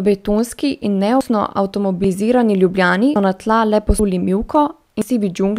betonski in neokusno avtomobilizirani Ljubljani so na tla le posuli mivko sivi džungli